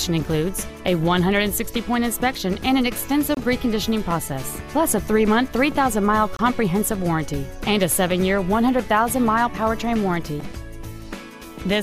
includes a 160-point inspection and an extensive reconditioning process, plus a 3-month, 3,000-mile comprehensive warranty and a 7-year, 100,000-mile powertrain warranty. This